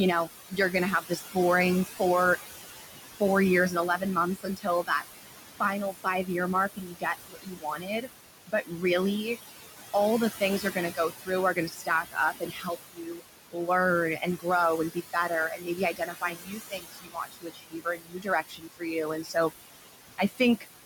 know, you're going to have this boring four, four years and 11 months until that final five year mark and you get what you wanted. But really, all the things you're going to go through are going to stack up and help you learn and grow and be better and maybe identify new things you want to achieve or a new direction for you. And so I think